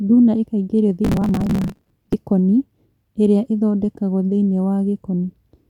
Thuna ĩkaingĩrio thĩinĩ wa maĩ ma gĩkoni ĩrĩa ĩthondekagwo thĩinĩ wa gĩkoni